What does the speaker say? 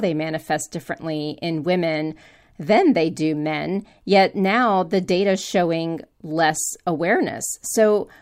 they manifest differently in women than they do men, yet now the data showing less awareness. So,